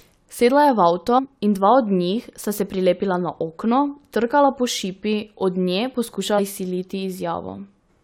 Sedla je v avto in dva od njih sta se prilepila na okno, trkala po šipi, od nje poskušala izsiliti izjavo.